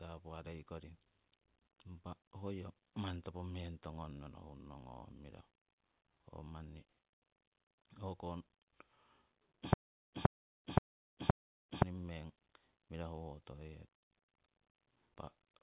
tapuwarei koring. Impa hoyo manni topo meng tongonno nohunong oo mirahu manni hoko toponing meng mirahu toye impa